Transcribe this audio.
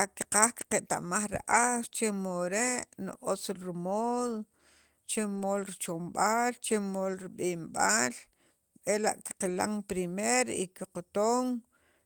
qaqaj qaqeta'maj ra'aj che ri mod re' mod chimo richomb'al chimo rib'inb'al, ela' qilan primer y qaton